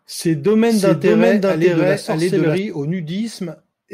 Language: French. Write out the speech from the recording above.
Ses domaines d'intérêt allaient de la sorcellerie au nudisme et